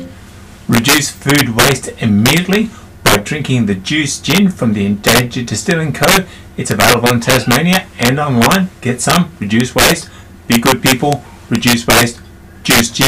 Reduce food waste immediately by drinking the juice gin from the Endangered Distilling Co. It's available in Tasmania and online. Get some, reduce waste, be good people, reduce waste, juice gin